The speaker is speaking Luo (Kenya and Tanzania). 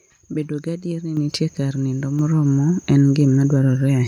Bedo gadier ni nitie kar nindo moromo en gima dwarore